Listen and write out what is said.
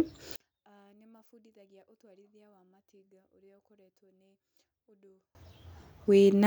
aa nĩ mabundithagia ũtwarithia wa matinga ũrĩa ũkoretwo nĩ ũndũ wĩna